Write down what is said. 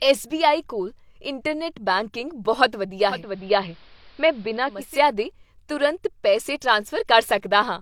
S. B. I. ਕੋਲ internet banking ਬਹੁਤ ਵਧੀਆ ਹੈ। ਮੈਂ ਬਿਨਾਂ ਕਿਸੇ ਸਮੱਸਿਆ ਦੇ ਤੁਰੰਤ ਪੈਸੇ ਟ੍ਰਾਂਸਫਰ ਕਰ ਸਕਦਾ ਹਾਂ।